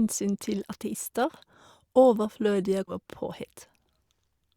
hensyn til ateister, overflødige gode påhitt.